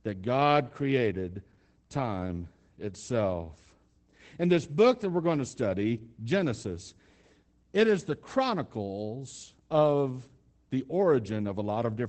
that God created time itself. In this book that we're going to study, Genesis, it is the chronicles of the origin of a lot of